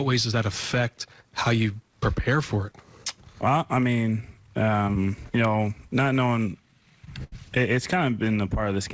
ways does that affect how you prepare for it? Well, I mean, um, you know, not knowing, it, it's kind of been a part of this